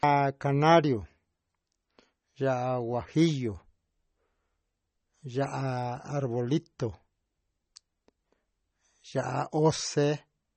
há canrio, ya'á huajillo, ya'á arbolito, ya'á oxe'e,